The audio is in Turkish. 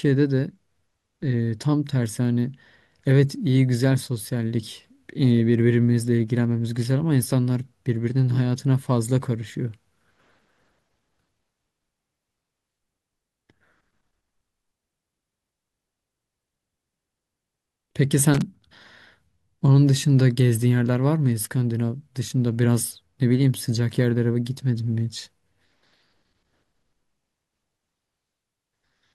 Türkiye'de de E, tam tersi hani evet iyi güzel sosyallik e, birbirimizle ilgilenmemiz güzel ama insanlar birbirinin hayatına fazla karışıyor. Peki sen onun dışında gezdiğin yerler var mı? İskandinav dışında biraz ne bileyim sıcak yerlere gitmedin mi hiç?